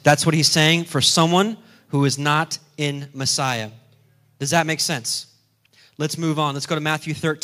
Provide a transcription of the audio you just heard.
That's what he's saying for someone who is not in Messiah. Does that make sense? Let's move on. Let's go to Matthew 13